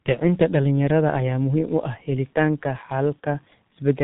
Kicinta dhalinyarada ayaa muhiim u ah helitaanka xalalka isbeddelka